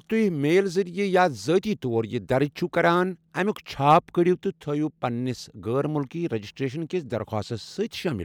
تُہۍ میل ذریعہ یا ذٲتی طور یہِ درٕج چِھو کران، امیُک چھاپ کٔڑِو تہٕ تھٲیِو پنٛنِس غٲر مُلکی رجسٹرٛیشن کِس درخاستَس سۭتۍ شٲمِل